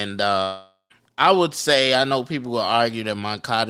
uh, I would say I know people will argue that Moncada